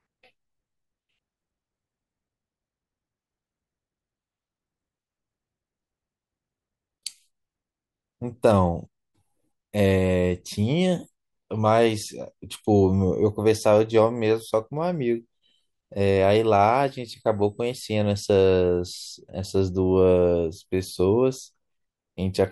Então, é, tinha, mas, tipo, eu conversava de homem mesmo, só com um amigo. É, aí lá a gente acabou conhecendo essas, essas duas pessoas. A gente